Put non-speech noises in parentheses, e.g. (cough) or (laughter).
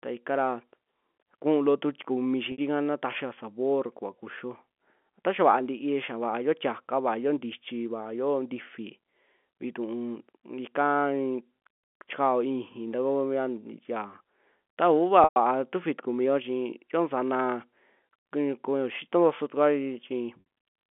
ta ikara kuu loo tu tikumi xiirika na taxiiri ya sabor takuva kuxio ta xaa vaa ntii, xaa vaa yo'o tiaka, vaa yo'o ntichi, vaa yo'o ntifi vituu ikaa xichao ixii ntauviaya (unintelligible) taa u'uva vaa tufitukuio chii yoo nuusana ki- ko (unintelligible) xitontoso tukua i'ichi